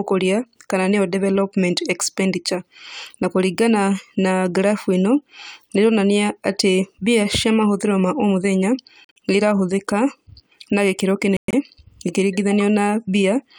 ũkũria kana nĩyo development expenditure na kũringana na ngirabu ĩno nĩĩronania atĩ mbia cia mahũthĩro ma o mũthenya nĩ irahũthĩka na gĩkĩro kĩnene ĩkĩringithanio na mbia